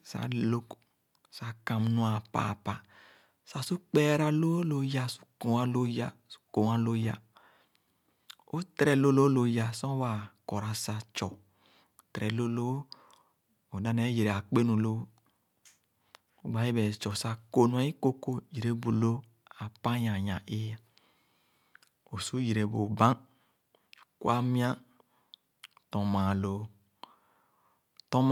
sah lõg sah kam nua-a apããpã sah su kpẽẽra loo lo yã, sah koh-an lo yã, koh-an lo ya. Õ-tere loh loo. Õ-dãp nee yere akpenu loo, gba yibe ee two sah koh nua i-ko-ko yere bu lo apanya nya-ee, o-su yere bu o-bãn, kwa mya, tɔ̃n mããn loo, tɔ̃n